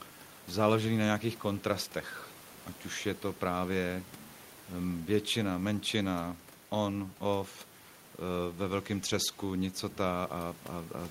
založené na nějakých kontrastech. Ať už je to právě um, většina, menšina, on, off, uh, ve velkém třesku nicota a, a, a